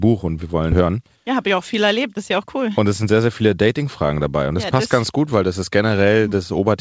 Buch und wir wollen hören. Ja, habe ich auch viel erlebt, das ist ja auch cool. Und es sind sehr, sehr viele Dating-Fragen dabei. Und das ja, passt das ganz gut, weil das ist generell das Oberthema